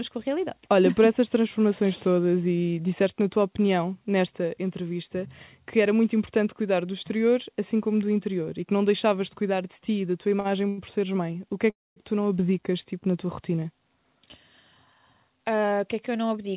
com a realidade. Olha, por essas transformações todas e disseste na tua opinião, nesta entrevista, que era muito importante cuidar do exterior assim como do interior e que não deixavas de cuidar de ti e da tua imagem por seres mãe. O que é que tu não abdicas, tipo, na tua rotina? Ah, o que é que eu não